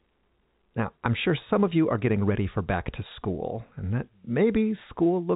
Now, I'm sure some of you are getting ready for back to school, and that maybe school